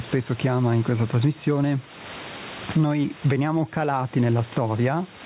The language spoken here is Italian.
spesso chiama in questa trasmissione, noi veniamo calati nella storia,